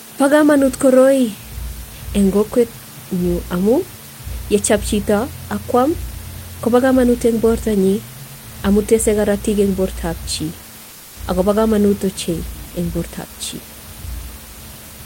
Bo kamanut koroi eng kokwenyun amun yechop chito ak kwaam kobo kamanut eng bortonyi amun tesei karotik eng bortoab chi akobo kamanut ochei eng bortoab chii.